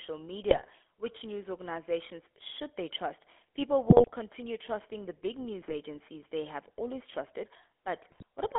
media. Which news organizations should they trust? People will continue trusting the big news agencies they have always trusted, but what about